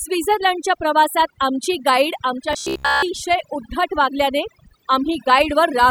स्वित्झर्लंडच्या प्रवासात आमची गाईड आमच्याशी अतिशय उद्धट वागल्याने आम्ही गाईडवर